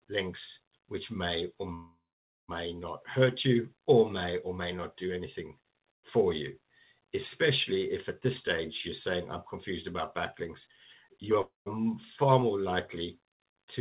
links which may or may not hurt you or may or may not do anything for you. Especially if at this stage you're saying, I'm confused about backlinks, you are far more likely